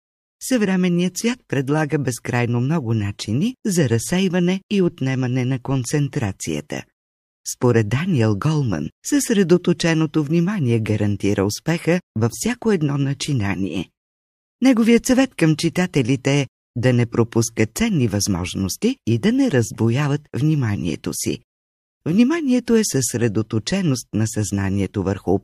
Съвременният свят предлага безкрайно много начини за разсейване и отнемане на концентрацията. Според Даниел Голман, съсредоточеното внимание гарантира успеха във всяко едно начинание. Неговият съвет към читателите е да не пропускат ценни възможности и да не разбояват вниманието си. Вниманието е съсредоточеност на съзнанието върху